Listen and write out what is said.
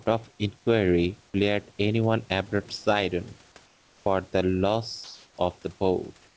of inquiry cleared anyone aboard "Sidon" for the loss of the boat.